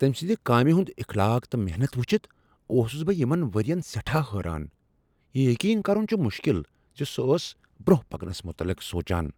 تمۍ سٕند کامہ ہٕنٛد اخلاق تہٕ محنت وٕچھتھ اوسس بہٕ یمن ؤرین سیٹھا حیران۔ یہ یقین کرن چھ مشکل ز سۄ ٲس برٛۄنٛہہ پکنس متعلق سوچان۔